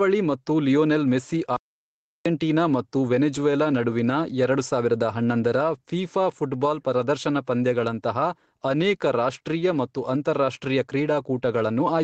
ಮತ್ತು Lionel Messi Argentina ಮತ್ತು Venezuela ನಡುವಿನ ಎರಡು ಸಾವಿರದ ಹನ್ನೊಂದರ ಫೀಫಾ ಫುಟ್ಬಾಲ್ ಪ್ರದರ್ಶನ ಪಂದ್ಯಗಳಂತಹ ಅನೇಕ ರಾಷ್ಟ್ರೀಯ ಮತ್ತು ಅಂತರಾಷ್ಟ್ರೀಯ ಕ್ರೀಡಾಕೂಟಗಳನ್ನು